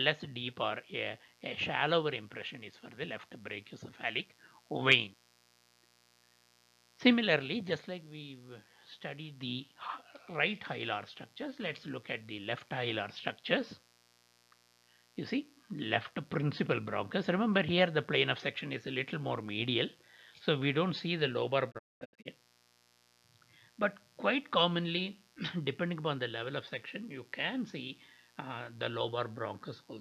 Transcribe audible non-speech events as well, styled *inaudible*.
less deep or a, a shallower impression is for the left brachiocephalic vein similarly just like we studied the right hilar structures let's look at the left hilar structures you see left principal bronchus remember here the plane of section is a little more medial so we don't see the lobar bronchus here. But quite commonly, *clears throat* depending upon the level of section, you can see uh, the lobar bronchus